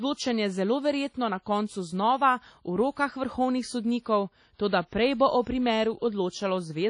odločanje zelo verjetno na koncu znova v rokah vrhovnih sodnikov, toda prej bo o primeru odločalo zvezno